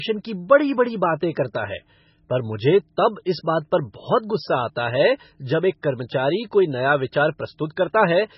की बड़ी बड़ी बातें करता है पर मुझे तब इस बात पर बहुत गुस्सा आता है जब एक कर्मचारी कोई नया विचार प्रस्तुत करता है,